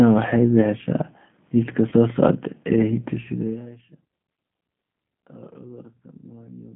waxay bixisaa liiska soo socda ee astaamaha iyo calaamadaha cudurka myopathy